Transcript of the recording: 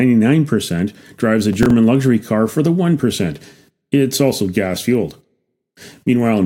99% drives a German luxury car for the 1%. It's also gas fueled. Meanwhile, in